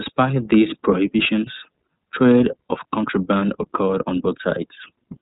Despite these prohibitions, trade of contraband occurred on both sides.